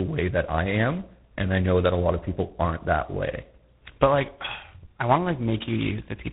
way that I am, and I know that a lot of people aren't that way. But like I want to like make you use the